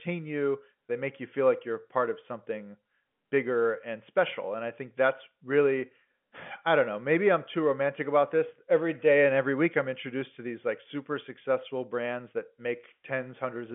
you, they make you feel like you're part of something bigger and special. And I think that's really I don't know. Maybe I'm too romantic about this. Every day and every week, I'm introduced to these like super successful brands that make tens, hundreds